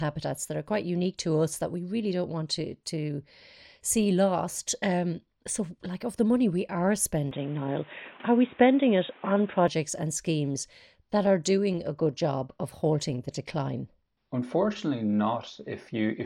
habitats that are quite unique to us that we really don't want to, to see lost. Um, so, like, of the money we are spending, Niall, are we spending it on projects and schemes that are doing a good job of halting the decline? Unfortunately, not. If you if